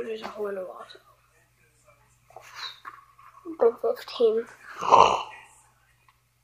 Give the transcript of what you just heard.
And there's a hole in the wall. Group to